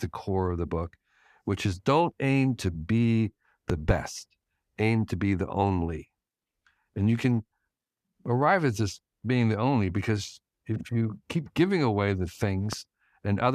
the core of the book, which is don't aim to be the best, aim to be the only. And you can arrive at this being the only because if you keep giving away the things and other